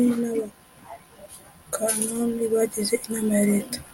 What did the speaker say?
n Abakanoni bagize Inama ya leta